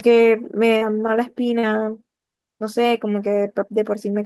porque me dan mala espina, no sé, como que de, por de por sí me